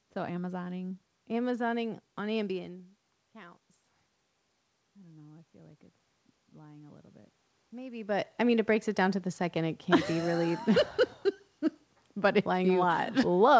So Amazoning. Amazoning on Ambien counts. I don't know. I feel like it's lying a little bit. Maybe, but I mean, it breaks it down to the second. It can't be really. but lying a lot. Look.